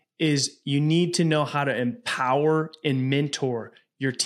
is you need to know how to empower and mentor your